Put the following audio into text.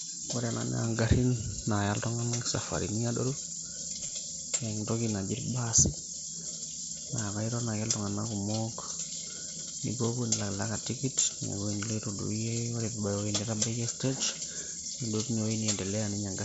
ore ena naa ingarrin naaya iltung'anak isafarini adoru nentoki naji irbasi naa kaiton ake iltung'anak kumok nipuopuo nilakilaka tikit ore ewueji niloito duo iyie ore piibaya ewueji nitabaikia stage nidou tinewueji niendeleya ninye engarr